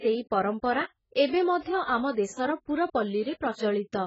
ସେଇ ପରମ୍ପରା, ଏବେ ମଧ୍ୟ ଆମ ଦେଶର ପୁରପଲ୍ଲୀରେ ପ୍ରଚଳିତ ।